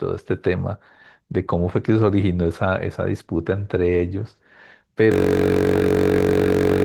todo este tema, de cómo fue que se originó esa, esa disputa entre ellos pero